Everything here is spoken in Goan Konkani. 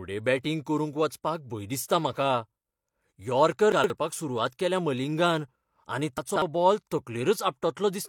फुडें बॅटींग करूंक वचपाक भंय दिसता म्हाका. यॉर्कर घालपाक सुरवात केल्या मलिंगान आनी ताचो बॉल तकलेरच आपटतलो